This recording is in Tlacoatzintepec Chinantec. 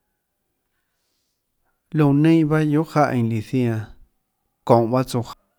lióã neinâ paâ guiohà jáhã eínã líã zianã çonå paâ tsouã